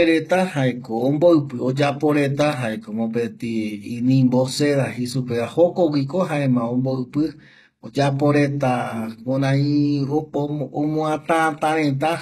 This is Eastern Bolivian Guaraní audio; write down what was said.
reta jaeko omboƚpƚ oyapo reta jaeko mopeti inimbo cera jei supeva jokoguiko jaema omboƚpƚ oyapo reta kurai omuatäta reta